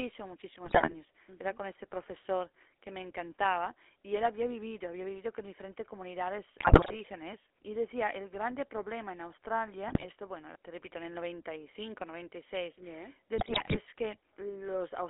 muchísimos años, era con este profesor que me encantaba y él había vivido, había vivido con diferentes comunidades aborígenes y decía, el grande problema en Australia, esto bueno, te repito, en el 95, 96, decía, es que los